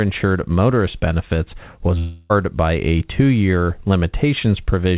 underinsured motorist benefits was barred by a two year limitations provision